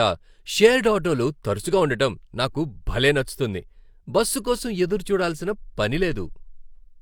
Shared ఆటోలు తరచుగా ఉండటం నాకు భలే నచ్చుతుంది, బస్సు కోసం ఎదురుచూడాల్సిన పని లేదు.